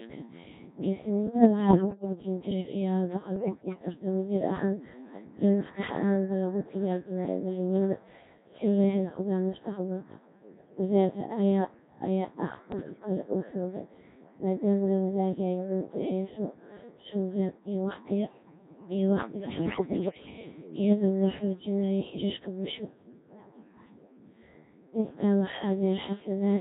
qoyska. Geesinimada waxaa lagu muujin jiray ciyaaro dhaqameed iyo tartamo jir ahaan iyo maskax ahaanba lagu tijaabinayo dhallinyarada si loo helo hoggaan mustaqbalka. Wadaagga ayaa ah qodob kale oo xooggan maadaama la wadaagayo cunto, heeso, suugaan iyo waqtiga farxadda leh iyadoo la xoojinayo xiriirka bulsho. Intaa waxaa dheer xafladahaas